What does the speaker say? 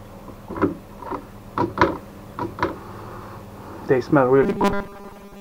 they smell really good